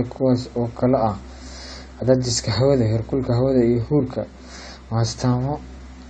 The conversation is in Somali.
kuwaas oo kala ah cadaadiska hawada, heerkulka hawada, iyo huurka waa astaamo